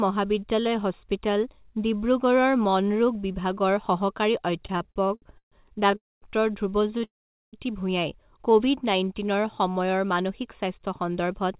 মহাবিদ্যালয় হস্পিতাল, ডিব্ৰুগড়ৰ মনৰোগ বিভাগৰ সহকাৰী অধ্যাপক ডাক্টৰ ধ্ৰুৱজ্যোতি ভূঞাই ক'ভিড নাইণ্টিনৰ সময়ৰ মানসিক স্বাস্থ্য সন্দৰ্ভত